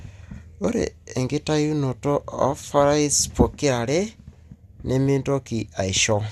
ore tenikintayuni ovaries pokirare, nemintoki aisho,